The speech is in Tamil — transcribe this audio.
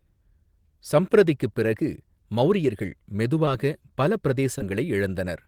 சம்பிரதிக்குப் பிறகு, மௌரியர்கள் மெதுவாக பல பிரதேசங்களை இழந்தனர்.